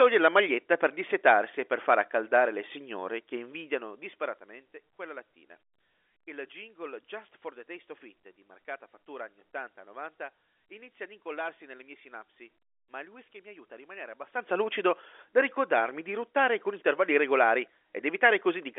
toglie la maglietta per dissetarsi e per far accaldare le signore che invidiano disperatamente quella lattina. Il jingle Just for the Taste of It, di marcata fattura anni 80-90, inizia ad incollarsi nelle mie sinapsi, ma il whisky mi aiuta a rimanere abbastanza lucido da ricordarmi di ruttare con intervalli regolari ed evitare così di